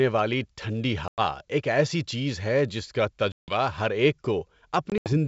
والی ٹھنڈی ہوا ایک ایسی چیز ہے جس کا تجربہ ہر ایک کو اپنی